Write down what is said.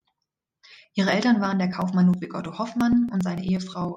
Ihre Eltern waren der Kaufmann Ludwig Otto Hoffmann und seine Ehefrau